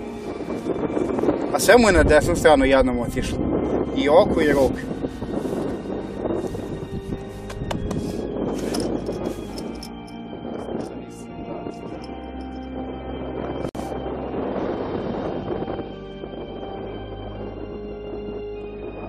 A sve mu je na desnu stranu jednom otišlo. I oko i rok.